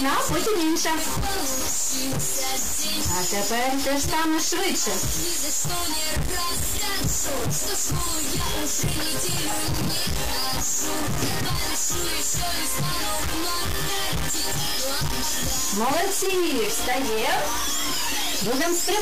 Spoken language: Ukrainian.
одна, потім інша. А тепер ти ж там швидше. Молодці! Встаємо. Будемо